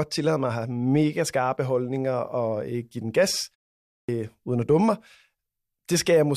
godt tillade mig at have mega skarpe holdninger og øh, give den gas, øh, uden at dumme mig. Det skal jeg